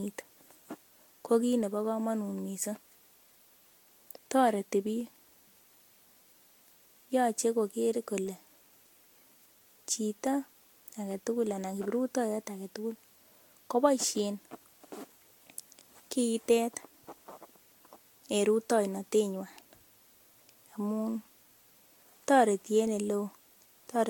ko kit nebo komonut missing toreti biik yoche koker kole chito aketugul ana kiprutoiyot aketugul koboisien kiitet en rutoinotet nywan amun toreti en oleoo, toreti